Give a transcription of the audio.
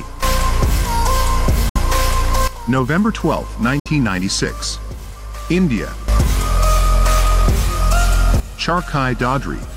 November 12, 1996. India. Charkhi Dadri.